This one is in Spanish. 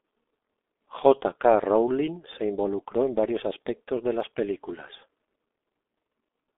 J. K. Rowling se involucró en varios aspectos de las películas.